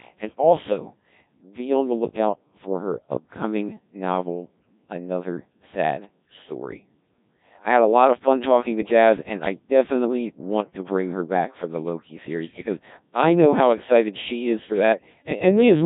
And also, be on the lookout for her upcoming novel, Another Sad Story. I had a lot of fun talking to Jaz, and I definitely want to bring her back for the Loki series because I know how excited she is for that, and, and me as